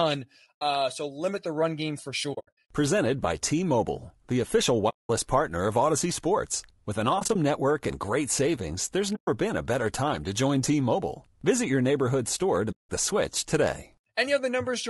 ton. Uh, so limit the run game for sure. Presented by T-Mobile, the official wireless partner of Audacy Sports. With an awesome network and great savings, there's never been a better time to join T-Mobile. Visit your neighborhood store to the switch today. Any other numbers,